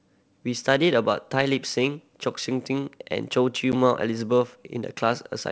we studied about Tan Lip Seng Chng Seok Tin and Choy Su Moi Elizabeth in the class